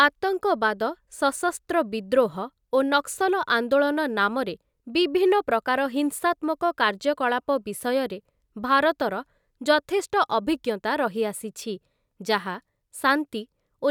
ଆତଙ୍କବାଦ ସଶସ୍ତ୍ର ବିଦ୍ରୋହ ଓ ନକ୍ସଲ ଆନ୍ଦୋଳନ ନାମରେ ବିଭିନ୍ନ ପ୍ରକାର ହିଂସାତ୍ମକ କାର୍ଯ୍ୟକଳାପ ବିଷୟରେ ଭାରତର ଯଥେଷ୍ଟଅଭିଜ୍ଞତା ରହିଆସିଛି ଯାହା ଶାନ୍ତି ଓ